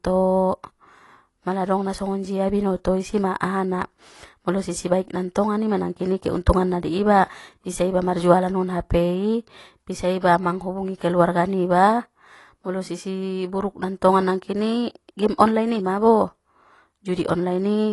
binoto mala dong nasongonjia binoto isi ma aha na molo sisi baikna ntongan ima nangkini keuntunganna di iba bisa iba marjualan ngon hapei bisa iba manghubungi keluarga niba molo sisi burukna ntongan nangkini gim online imabo judi online i